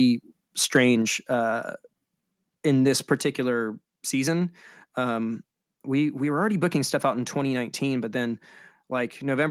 strange uh, in this particular season. Um, we we were already booking stuff out in 2019, but then like November